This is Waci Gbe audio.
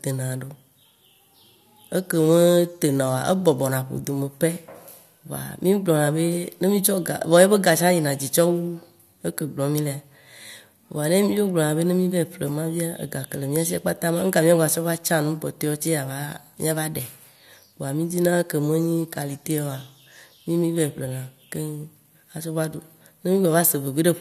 tena ɖo. Eke me tena oa ebɔbɔ na ƒodo me pɛ, voa, mì gblɔna be ne mì tsɔ ga vɔa ye be ga tsã yina dzi tsɔ wu eke gblɔ mì lea. Kpoa mì gblɔna be, ne mì va yi ƒle ema fia, ega ke le mìasi kpata ye ma, ŋka mìa gba tsɔ va tsã nu kpɔtɔɛawo ce ava mìava ɖae. Kpoa mì dzina ke me nyi kalitea oa, ye mì va yi ƒlena keŋ atsɔ va ɖu. Ne mì gba va se vevi ɖe